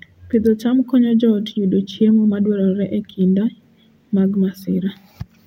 Pidho cham konyo joot yudo chiemo madwarore e kinde mag masira